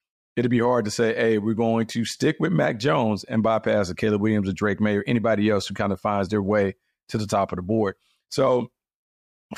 it'd be hard to say, hey, we're going to stick with Mac Jones and bypass a Caleb Williams or Drake Maye or anybody else who kind of finds their way to the top of the board. So